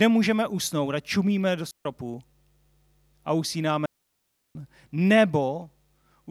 nemůžeme usnout a čumíme do stropu a usínáme nebo